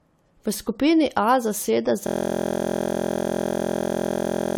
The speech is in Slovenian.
V skupini A zaseda štirih